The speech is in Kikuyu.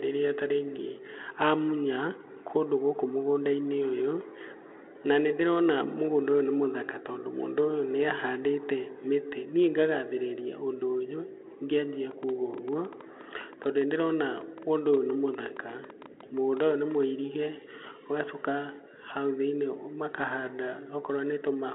rĩrĩa ta rĩngĩ amunya kũndũ gũkũ mũgũnda-inĩ ũyũ. Na nĩ ndĩrona mũgũnda ũyũ nĩ mũthaka tondũ mũndũ ũyũ nĩ ahandĩte mĩtĩ. Niĩ ngagathĩrĩria ũndũ ũyũ ngĩanjia kuuga ũguo tondũ nĩ ndĩrona ũndũ ũyũ nĩ mũthaka. Mũgũnda ũyũ nĩ mũirige ũgacoka hau thĩinĩ makahanda okorwo nĩ